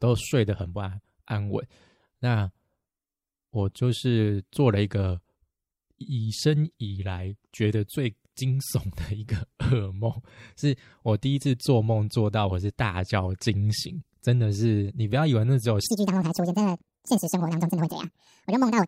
都睡得很不安。安稳。那我就是做了一个以生以来觉得最惊悚的一个 噩梦，是我第一次做梦做到我是大叫惊醒，真的是你不要以为那只有戏剧当中才会出现，真的现实生活当中真的会这样。我就梦到